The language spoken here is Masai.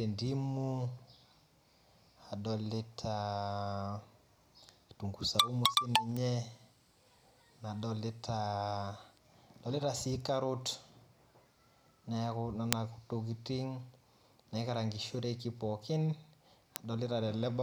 endimu adolta e kitunguu saumu, nadolita adolita sii carrot neaku nona tokitin naikarangishoreki pookin, adolta